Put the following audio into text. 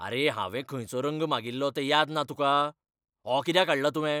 आरे, हांवें खंयचो रंग मागिल्लो तें याद ना तुका? हो कित्याक हाडला तुवें